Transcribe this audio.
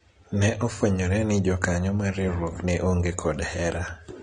ne ofwenyore ni jokanyo mar riwruok ne onge kod hera